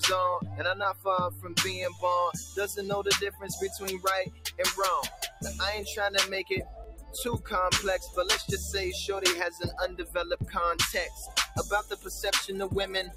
on, and I'm not far from being born. Doesn't know the difference between right and wrong. Now I ain't trying to make it too complex, but let's just say Shorty has an undeveloped context about the perception of women